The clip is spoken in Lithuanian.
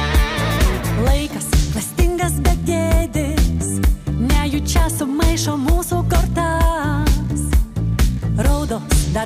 Laikas klastingas, bet gėdis, nejučia sumaišo mūsų kortą maldos dar